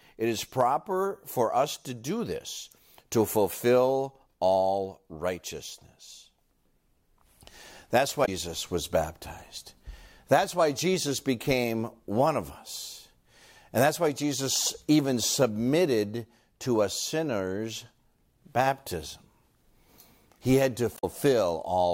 It is proper for us to do this to fulfill all righteousness. That's Jesus was baptized. That's why Jesus became one of us. And that's why Jesus even submitted to a sinner's baptism. He had to fulfill all